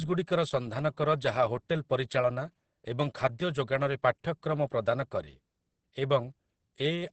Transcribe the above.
କଲେଜଗୁଡ଼ିକର ସନ୍ଧାନ କର ଯାହା ହୋଟେଲ୍‌ ପରିଚାଳନା ଏବଂ ଖାଦ୍ୟ ଯୋଗାଣରେ ପାଠ୍ୟକ୍ରମ ପ୍ରଦାନ କରେ ଏବଂ ଏ.